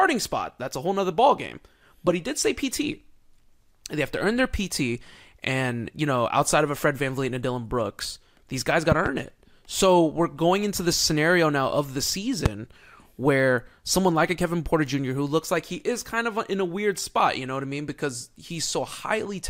starting spot. That's a whole nother ball game. But he did say PT. They have to earn their PT and, you know, outside of a Fred VanVleet and a Dillon Brooks, these guys gotta earn it. So we're going into this scenario now of the season where someone like a Kevin Porter Jr., who looks like he is kind of in a weird spot, you know what I mean? Because he's so highly